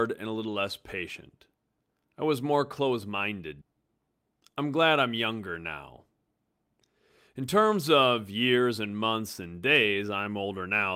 and a little less patient. I was more close minded, I'm glad I'm younger now. In terms of years and months and days, I'm older now